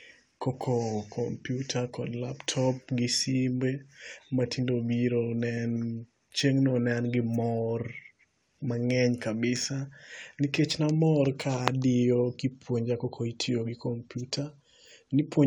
kompiuta kod laptop gi simbe, matinde obiro chieng'no ne an gi mor mang'eny kabisa nikech namor ka adiyo kipuonja koko itiyo gi kompiuta, nipuonja